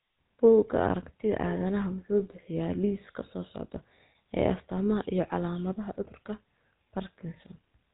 Bugaa aragtida aDdanaha wuxuu bixiyaa liiska soo socda ee astamaha iyo calaamadaha cudurka Parkinson.